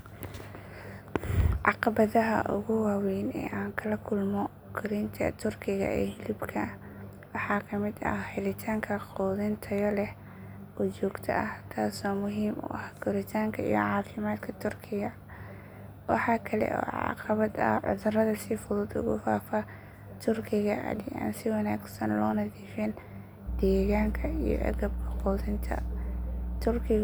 Caqabadaha ugu waaweyn ee aan kala kulmo korinta turkiga ee hilibka waxaa ka mid ah helitaanka quudin tayo leh oo joogto ah taasoo muhiim u ah koritaanka iyo caafimaadka turkiga. Waxaa kale oo caqabad ah cudurada si fudud ugu faafa turkiga haddii aan si wanaagsan loo nadiifin deegaanka iyo agabka quudinta. Turkigu